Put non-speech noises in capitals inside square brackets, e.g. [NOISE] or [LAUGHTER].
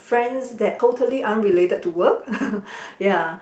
friends that totally unrelated to work [LAUGHS] ya